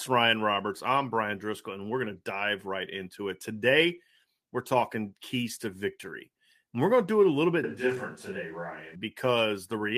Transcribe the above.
Ryan Roberts. I'm Brian Driscoll, and we're going to dive right into it. Today, we're talking keys to victory. And we're going to do it a little bit different today, Ryan, because the